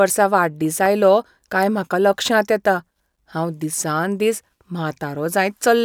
वर्सा वाडदीस आयलो काय म्हाका लक्षांत येता, हांव दिसान दीस म्हातारो जायत चल्लां.